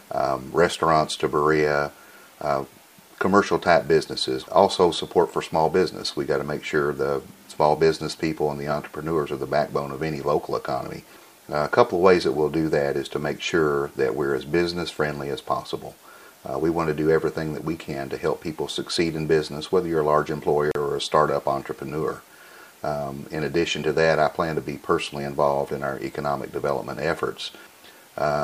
um, restaurants to Berea, uh, commercial type businesses. Also support for small business. We got to make sure the small business people and the entrepreneurs are the backbone of any local economy a couple of ways that we'll do that is to make sure that we're as business friendly as possible. Uh, we want to do everything that we can to help people succeed in business, whether you're a large employer or a startup entrepreneur. Um, in addition to that, I plan to be personally involved in our economic development efforts. Um,